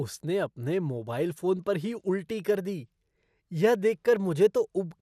उसने अपने mobile phone पर ही उल्टी कर दी। यह देख कर मुझे तो